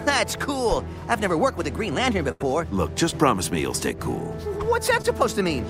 That's cool! I've never worked with a Green Lantern before. Look, just promise me you'll stay cool. What's that supposed to mean?